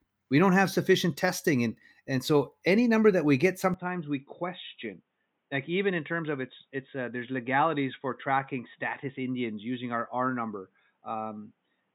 We don't have sufficient testing and and so any number that we get sometimes we question like even in terms of it's it's uh, there's legalities for tracking status Indians using our R number. Um,